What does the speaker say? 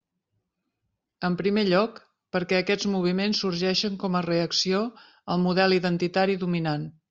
En primer lloc, perquè aquests moviments sorgeixen com a reacció al model identitari dominant.